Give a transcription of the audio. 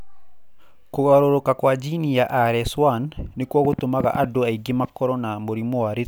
Kũgarũrũka kwa jini ya RS1 nĩkuo gũtũmaga andũ aingĩ makorũo na mũrimũ wa